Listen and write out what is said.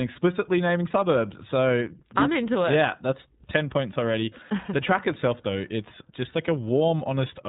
explicitly naming suburbs. So I'm into it. Yeah, that's 10 points already. The track itself, though, it's just like a warm, honest